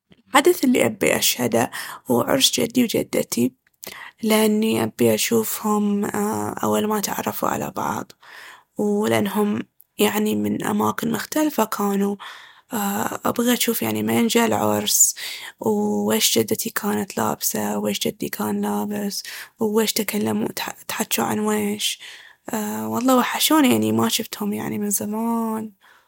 الحدث الي ابي أشهده هو عرس جدي وجدتي، لأني ابي اشوفهم اول ما تعرفوا على بعض. ولأنهم يعني من أماكن مختلفة كانوا، أ- ابغي يعني اجوف من جه العرس وويش جدتي كانت لابسة ويش جدي كان لابس. وويش تكلموا، ت- تحجوا عن ويش، أ- والله وحشوني اني ما شفتهم يعني من زمان.